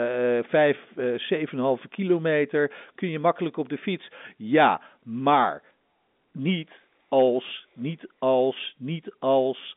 eh, vijf, eh, zeven 7,5 kilometer, kun je makkelijk op de fiets. Ja, maar niet als, niet als, niet als.